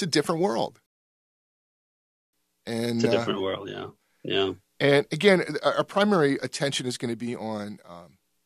a different world. And it's a uh, different uh, world, yeah, yeah. And again, our primary attention is going to be on um,